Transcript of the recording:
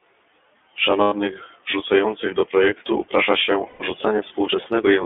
Szanownych wrzucających do projektu uprasza się wrzucanie współczesnego